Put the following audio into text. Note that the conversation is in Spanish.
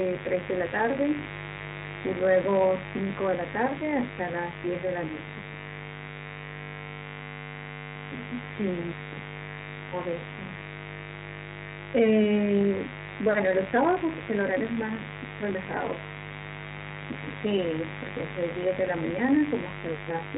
3 de la tarde y luego 5 de la tarde hasta las 10 de la noche. Sí, sí, por eso. Eh, bueno, los sábados el horario es más relajado Sí, porque es de 10 de la mañana como hasta las